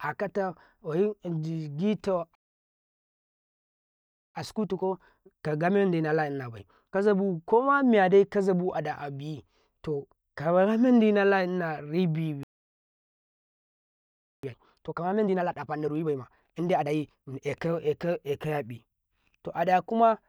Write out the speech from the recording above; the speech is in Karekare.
agitaas ku tikau kaga mendi nala dina bai kaza bu koma miyama dai ka zabu ada abi kamendina ribebi to kamen di nala ɗafa bibaima indai adayiƙeka yaƃi to ada kuma